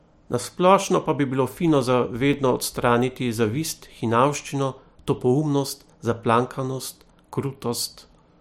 Na splošno pa bilo fino za vedno odstraniti zavist, hinavščino, topoumnost, zaplankanost, krutost ...